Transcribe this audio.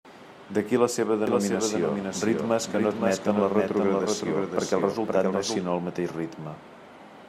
D'aquí la seva denominació: ritmes que no admeten la retrogradació, perquè el resultat no és sinó el mateix ritme.